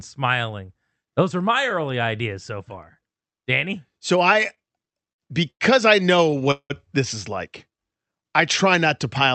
smiling. Those are my early ideas so far. Danny? So I because I know what this is like, I try not to pile